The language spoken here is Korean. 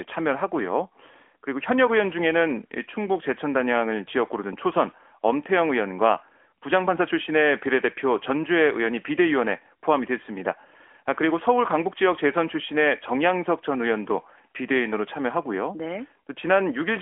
참여를 하고요. 그리고 현역 의원 중에는 충북 제천 단양을 지역구로 둔 초선 엄태영 의원과 부장판사 출신의 비례대표 전주의 의원이 비대위원에 포함이 됐습니다. 아, 그리고 서울 강북 지역 재선 출신의 정양석 전 의원도 비대위원으로 참여하고요. 네. 또 지난 6일